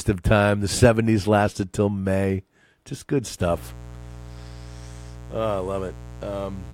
of time. The 70s lasted till May. Just good stuff. Oh, I love it. Um,